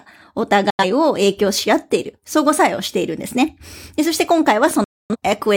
お互いを影響し合っている、相互作用しているんですね。でそして今回はそエク